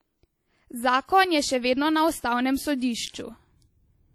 Zakon je še vedno na ustavnem sodišču.